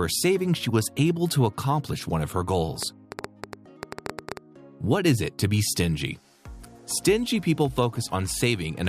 her savings, she was able to accomplish one of her goals. What is it to be stingy? Stingy people focus on saving and